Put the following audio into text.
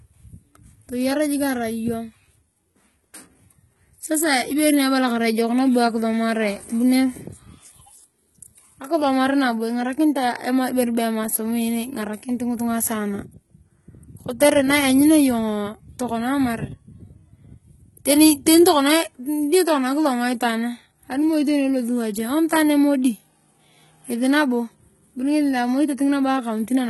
Jiik arai iyong. Sasa ibere nabo abalay iyong eyok akisomare. Ingarakirut ngitunga saana kotere nianyunea iyong tani kisoma itaani animoi ilasi wache mam itaani emodi ngesi nabo eburu teting acounty na